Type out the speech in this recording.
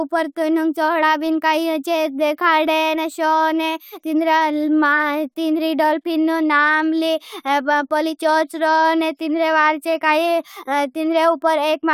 उपर तीणुंग चोडा बीन काई चे, धवेल्लाण काली ने शोने। तीन्द्र डॉलफिन ने नामली पली चोच रोने। तीन्द्र बारा चे काई तीन्द्र उपर एक